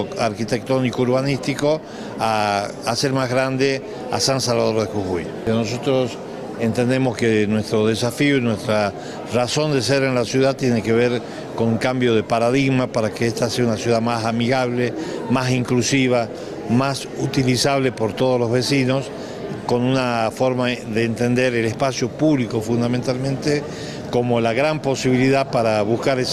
arquitectónico urbanístico, a hacer más grande a San Salvador de Jujuy. Nosotros entendemos que nuestro desafío y nuestra razón de ser en la ciudad tiene que ver con un cambio de paradigma para que esta sea una ciudad más amigable, más inclusiva, más utilizable por todos los vecinos con una forma de entender el espacio público fundamentalmente como la gran posibilidad para buscar